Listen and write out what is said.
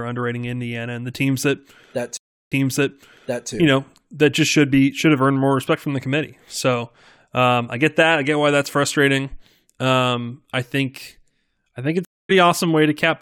underrating Indiana and the teams that that too. You know that just should be should have earned more respect from the committee. So um, I get that. I get why that's frustrating. Um, I think I think it's pretty awesome way to cap